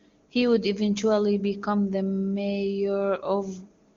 He would eventually become the mayor of